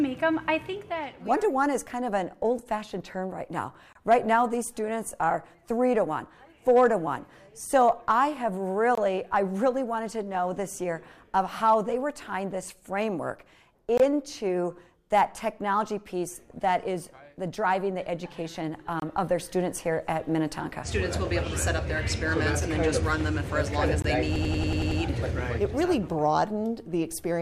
make them, I think that one to one is kind of an old fashioned term right now. Right now, these students are three to one, four to one. So I have really, I really wanted to know this year of how they were tying this framework into that technology piece that is the driving the education um, of their students here at Minnetonka. Students will be able to set up their experiments and then just run them for as long as they need. It really broadened the experience